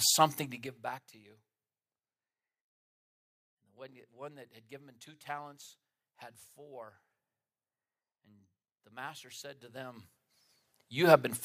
something to give back to you. And the one that had given him two talents had four. And the master said to them, You have been